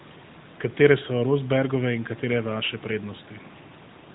Katere so Rosbergove in katere vaše prednosti?